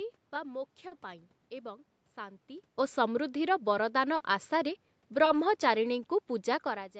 ବା ମୋକ୍ଷ ପାଇଁ, ଏବଂ ଶାନ୍ତି ଓ ସମୃଦ୍ଧିର ବରଦାନ ଆଶାରେ ବ୍ରହ୍ମଚାରିଣୀଙ୍କୁ ପୂଜା